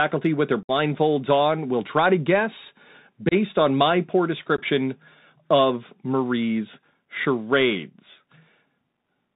faculty, with their blindfolds on, will try to guess based on my poor description of Marie's charades.